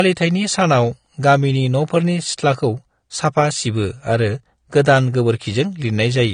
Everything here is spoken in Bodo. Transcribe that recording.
फालिथायनि सानाव, गामिनि न'फोरनि सिथ्लाखौ साफा सिबो आरो गोदान गोबोरखिजों लिरनाय